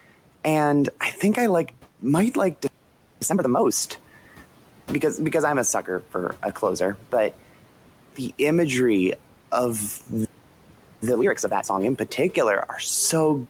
And I think I like, might like December the most because because I'm a sucker for a closer, but the imagery of the lyrics of that song in particular are so